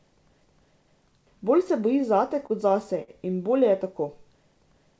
Bolj se boji zate kot zase, in bolje je tako.